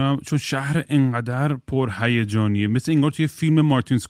چون شهر انقدر پر هیجانیه مثل انگار توی فیلم مارتین